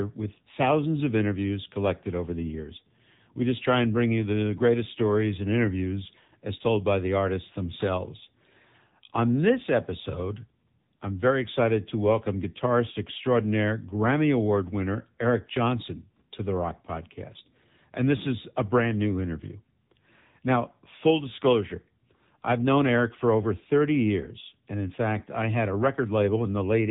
with thousands of interviews collected over the years. We just try and bring you the greatest stories and interviews as told by the artists themselves. On this episode, I'm very excited to welcome guitarist extraordinaire, Grammy Award winner Eric Johnson to the Rock Podcast. And this is a brand new interview. Now, full disclosure, I've known Eric for over 30 years. And in fact, I had a record label in the late